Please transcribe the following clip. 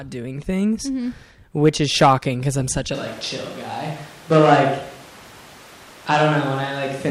doing things, mm-hmm. which is shocking because I'm such a like chill guy. But like, I don't know. When I like